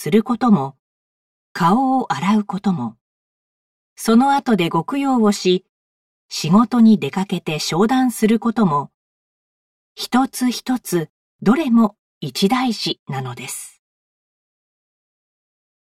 ることも顔を洗うこともその後でご供養をし仕事に出かけて商談することも一つ一つどれも一大事なのです